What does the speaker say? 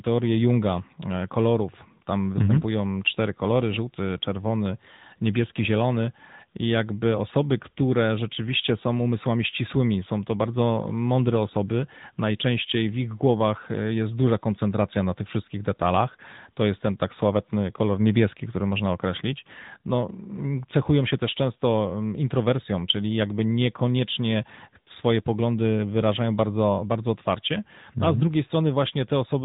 teorię Junga e, kolorów, tam mhm. występują mhm. cztery kolory: żółty, czerwony, niebieski, zielony i jakby osoby, które rzeczywiście są umysłami ścisłymi, są to bardzo mądre osoby, najczęściej w ich głowach e, jest duża koncentracja na tych wszystkich detalach. To jest ten tak sławetny kolor niebieski, który można określić. No, cechują się też często mm, introwersją, czyli jakby niekoniecznie swoje poglądy wyrażają bardzo, bardzo otwarcie. No, a mhm. z drugiej strony właśnie te osoby,